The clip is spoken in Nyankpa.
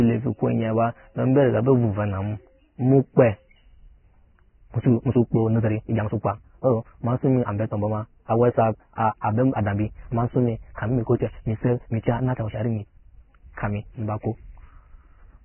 lefi ko onyɛ ba don be riga mbe vuvɛ na nu mu kpɛ mu su kpoo nezeri egya musu kpaa ema suŋ mi ambe atɔmbɔ ma awe a sak a ambe ada mbi ema suŋ emi kamin ko ocɛ emi set mi ciya onace a we ensha iri onit.